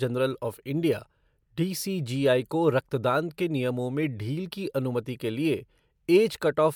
general of India, DCGI को रक्तदान के नियमों में ढील की अनुमति के लिए एज कटआफ